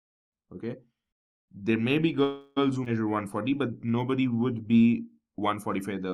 Okay. There may be girls who measure 140, but nobody would be 145.